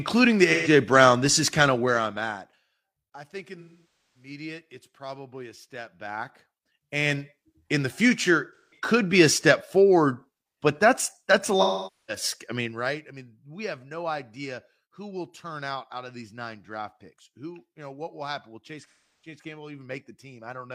including the AJ Brown, this is kind of where I'm at. I think in immediate, it's probably a step back, and in the future, could be a step forward but that's that's a lot risk. I mean, right? I mean, we have no idea who will turn out out of these nine draft picks. Who, you know, what will happen? Will Chase Chase Campbell even make the team? I don't